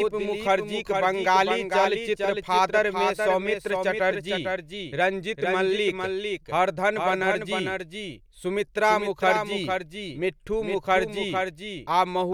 दिलीप मुखर्जीक बंगाली चलचित्र फादरमे सौमित्र चटर्जी, रंजीत मल्लिक, हरधन बनर्जी, सुमित्रा मुखर्जी, मिठू मुखर्जी आ